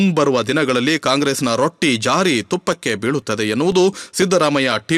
ಮುಂಬರುವ ದಿನಗಳಲ್ಲಿ ಕಾಂಗ್ರೆಸ್ನ ರೊಟ್ಟಿ ಜಾರಿ ತುಪ್ಪಕ್ಕೆ ಬೀಳುತ್ತದೆ ಎನ್ನುವುದು ಸಿದ್ದರಾಮಯ್ಯ